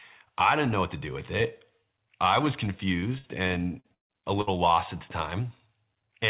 I didn't know what to do with it. I was confused and a little lost at the time.